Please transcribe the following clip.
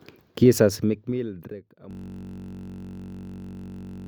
Kii sas Mikmill Drek amu